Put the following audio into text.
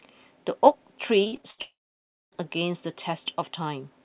the oak tree stood against the test of time